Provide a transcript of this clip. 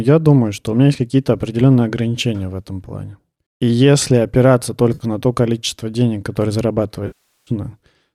я думаю, что у меня есть какие-то определенные ограничения в этом плане. И если опираться только на то количество денег, которое зарабатывает женщина,